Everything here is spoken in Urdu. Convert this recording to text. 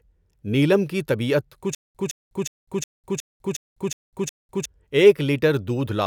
نیلم کی طبیعت کچھ ایک لٹر دودھ